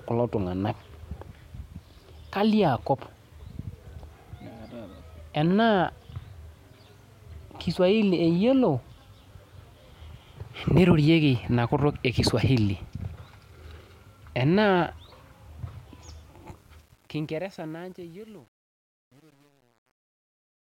kulo tunganak , kaliaakop , enaa kiswahili eyiolo , neirorieki inakutuk ekiswahili , enaa kingeresa naanche eyiolo , neirorieki inakutuk ekingeresa